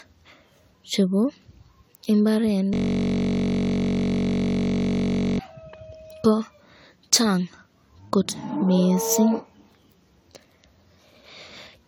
chebo imbarenik ,ko chang kot mising,